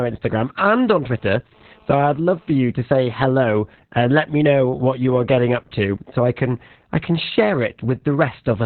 Instagram and on Twitter. So I'd love for you to say hello and let me know what you are getting up to so I can I can share it with the rest of